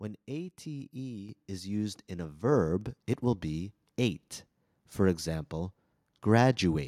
When ate is used in a verb, it will be ate. For example, graduate.